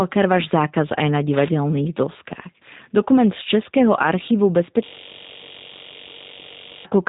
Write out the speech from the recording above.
Karvaš zákaz aj na divadelných doskách. Dokument z Českého archívu bezpečnostných ako